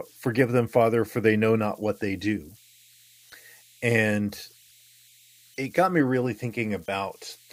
forgive them father for they know not what they do and it got me really thinking about